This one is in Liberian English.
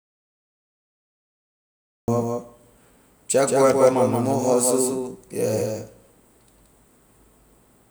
morning mouth jeh go about my normal hustle yeah